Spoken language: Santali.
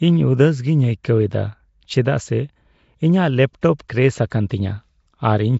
ᱤᱧ ᱩᱫᱟᱹᱥ ᱜᱮᱧ ᱟᱹᱭᱠᱟᱹᱣ ᱮᱫᱟ ᱪᱮᱫᱟᱜ ᱥᱮ ᱤᱧᱟᱹᱜ ᱞᱮᱯᱴᱚᱯ ᱠᱨᱮᱥ ᱟᱠᱟᱱ ᱛᱤᱧᱟᱹ, ᱟᱨ ᱤᱧ